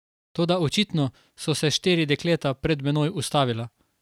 Toda očitno so se štiri dekleta pred menoj ustavila.